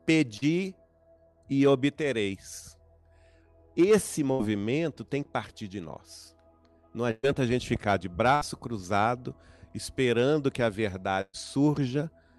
pedi e obtereis. Esse movimento tem que partir de nós. Não adianta a gente ficar de braço cruzado, esperando que a verdade surja,